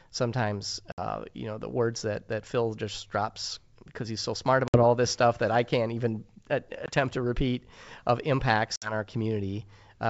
Sometimes, uh, you know, the words that, that Phil just drops because he's so smart about all this stuff that I can't even a- attempt to repeat of impacts our community